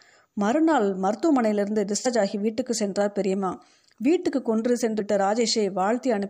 மறுநாள் மருத்துவமனையிலிருந்து டிஸ்சார்ஜ் ஆகி வீட்டுக்கு சென்றார் பெரியம்மா வீட்டுக்கு கொன்று சென்று விட்ட ராஜேஷை வாழ்த்தி